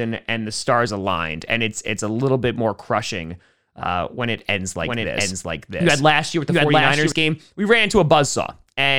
and the stars aligned. And it's it's a little bit more crushing uh, when it ends like this. You had last year with the 49ers game, we ran into a buzzsaw, and